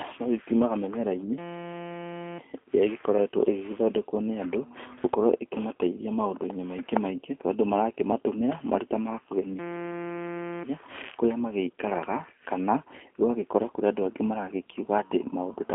magĩkiumaga mĩmera-inĩ ĩrĩa ĩgĩkoretwo ĩgĩgĩthondekwo nĩ andũ, gũkorwo ĩkĩmateithia maũndũ-inĩ maingĩ maingĩ. Tondũ marakimatũmĩra marĩ ta ma kũgemia, kũrĩa magĩikaraga, kana ũgagĩkora kũrĩ andũ andgĩ marakiuga atĩ